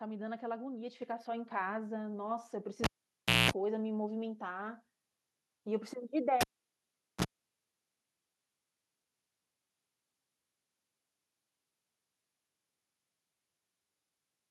Tá me dando aquela agonia de ficar só em casa. Nossa, eu preciso coisa, me movimentar. E eu preciso de ideias.